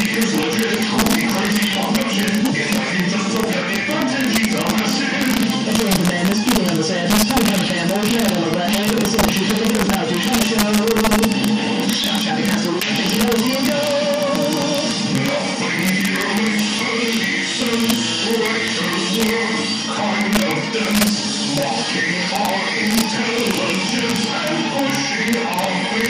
is legit, goofy, crazy, fucked up shit. It's like you just took a big bunch you dumbass shit. Enjoying the madness, feeling on the sadness, trying to find a fan, but we It was in the truth, I think it was out, to show. Things righteous with kind of dense, mocking our intelligence and pushing our